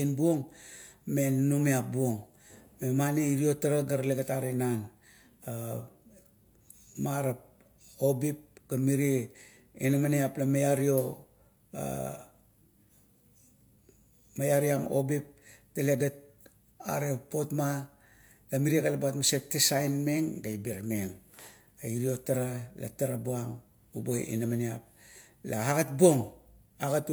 buong me nunumiap buong, memani irio tara la talegal are tinan marap obip ga mire inamaniap la miario a maiariam obip are talegat papot ma are mirea gan labuat tesaimeng ga ibirmeng. Irio tara la tara buang bubut inamaniap la gat buong, agat